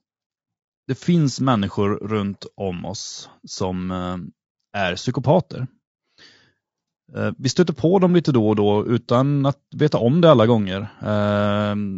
det finns människor runt om oss som eh, är psykopater. Eh, vi stöter på dem lite då och då utan att veta om det alla gånger. Ehm,